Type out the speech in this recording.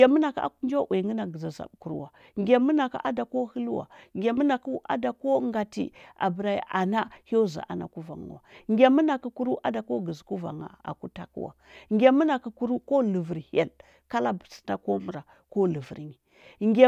ənakə a njo uya nghə na zazaɓəkur wa. Ngya mənakə a da ko həl wa. Ngya mənakəu. a da ko ngati, a bəra ya ana, hyo zəa ana kuvang wa. Ngya mənakəkurəu, a da ko gəzə kuvangha aku ta kə wa. Ngya mənakəkurəu, ko ləvər hyel, kala sə da ko məra, ko ləvər nyi. Ngya